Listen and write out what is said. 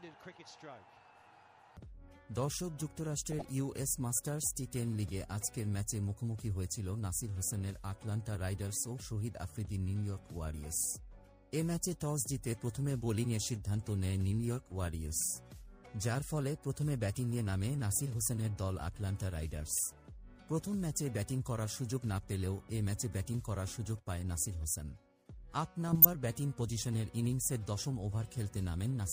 cricket stroke. দর্শক যুক্তরাষ্ট্রের US masters T ten লিগে আজকের ম্যাচে মুখোমুখি হয়েছিল নাসির হোসেনের আটলান্টা রাইডার্স ও Shahid Afridi New York warriors এ ম্যাচে টস জিতে প্রথমে বোলিংয়ের সিদ্ধান্ত নেয় নিউ ইয়র্ক ওয়ারিয়ার্স যার ফলে প্রথমে ব্যাটিংয়ে নামে নাসির হোসেনের দল আটলান্টা রাইডার্স প্রথম ম্যাচে ব্যাটিং করার সুযোগ না পেলেও এ ম্যাচে ব্যাটিং করার সুযোগ পায় নাসির হোসেন আট নাম্বার ব্যাটিং পজিশনের ইনিংসের দশম ওভার খেলতে নামেন নাসির